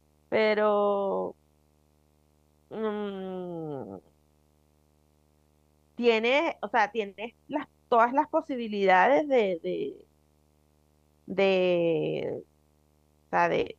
Pero mm, tienes, o sea, tienes las, todas las posibilidades de, de, de o sea, de,